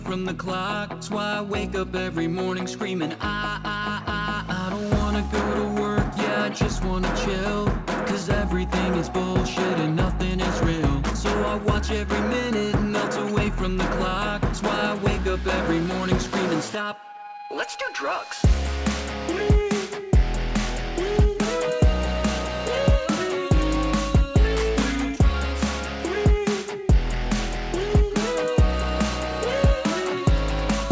from the clock. That's why I wake up every morning screaming, I, I, I. I don't wanna go to work, yeah, I just wanna chill. Cause everything is bullshit and nothing is real. So I watch every minute melt away from the clock. That's why I wake up every morning screaming, stop. Let's do drugs.